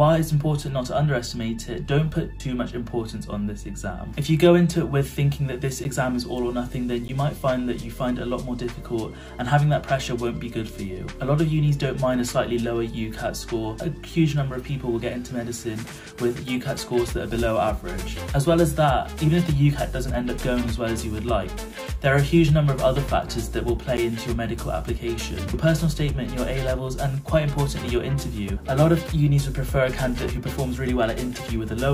while it's important not to underestimate it, don't put too much importance on this exam. If you go into it with thinking that this exam is all or nothing, then you might find that you find it a lot more difficult and having that pressure won't be good for you. A lot of unis don't mind a slightly lower UCAT score. A huge number of people will get into medicine with UCAT scores that are below average. As well as that, even if the UCAT doesn't end up going as well as you would like, there are a huge number of other factors that will play into your medical application, your personal statement, your A levels, and quite importantly, your interview. A lot of unis would prefer a candidate who performs really well at interview with a lower